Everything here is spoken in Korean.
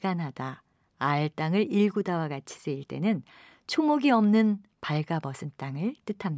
개간하다, 알 땅을 일구다와 같이 쓰일 때는 초목이 없는 발가벗은 땅을 뜻합니다.